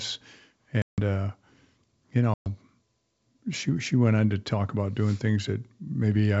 this, and uh, you know, she she went on to talk about doing things that maybe I